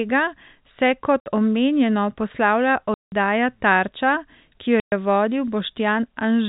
tega se kot omenjeno poslavlja oddaja Tarča, ki jo je vodil Boštjan